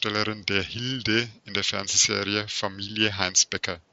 Darstellerin der "Hilde" in der Fernsehserie "Familie Heinz Becker".